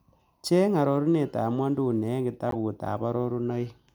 Cheng arorunetap ng'wonyduni eng' kitabutap arorunoik